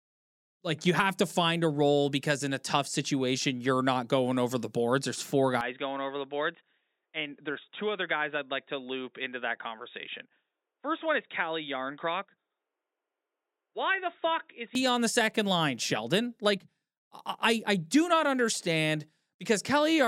like you have to find a role because in a tough situation you're not going over the boards. There's four guys going over the boards, and there's two other guys I'd like to loop into that conversation. First one is Calle Jarnkrok. Why the fuck is he on the second line, Sheldon? Like, I I do not understand because Calle